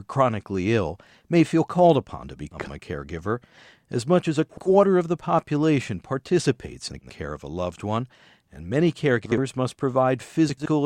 chronically ill may feel called upon to become a caregiver. As much as a quarter of the population participates in the care of a loved one, and many caregivers must provide physical